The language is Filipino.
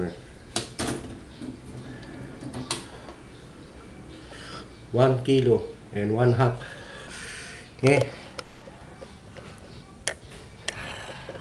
One kilo and one half. Okay.